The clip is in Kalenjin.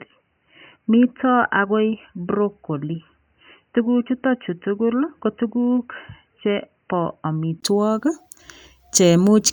mito akoi broccoli tukuchuto hi tugul ko tukuk chepo amitwok chemuch